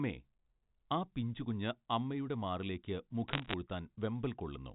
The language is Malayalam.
അമ്മേ ആ പിഞ്ചു കുഞ്ഞ് അമ്മയുടെ മാറിലേക്ക് മുഖം പൂഴ്ത്താൻ വെമ്പൽ കൊള്ളുന്നു